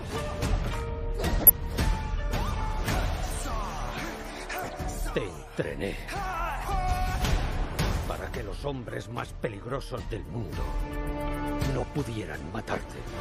entrené para que los hombres más peligrosos del mundo no pudieran matarte.